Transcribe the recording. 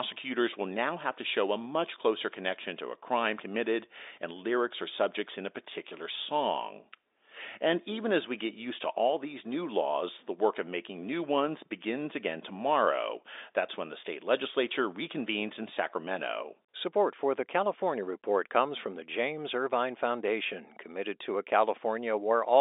prosecutors will now have to show a much closer connection to a crime committed and lyrics or subjects in a particular song. And even as we get used to all these new laws, the work of making new ones begins again tomorrow. That's when the state legislature reconvenes in Sacramento. Support for the California Report comes from the James Irvine Foundation, committed to a California where all